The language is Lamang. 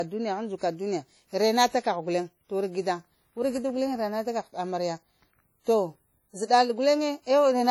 duniya? Ghan ndzuka duniya rena ta kagh guleŋ t'wargida gha, wargida guleŋ rena ta kagh t'amarya. To zəɗal guleŋe eh rena